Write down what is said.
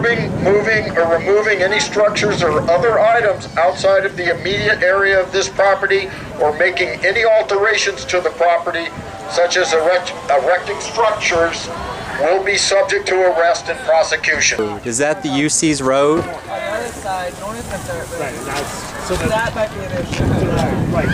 moving, or removing any structures or other items outside of the immediate area of this property or making any alterations to the property, such as erect, erecting structures, will be subject to arrest and prosecution. Is that the UC's road? So that might be an issue.